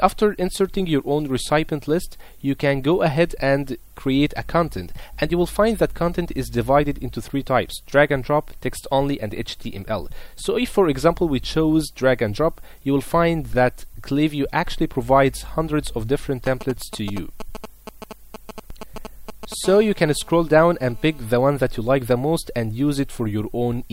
after inserting your own recipient list, you can go ahead and create a content. And you will find that content is divided into three types, drag and drop, text only, and HTML. So if, for example, we chose drag and drop, you will find that Klaviyo actually provides hundreds of different templates to you. So you can scroll down and pick the one that you like the most and use it for your own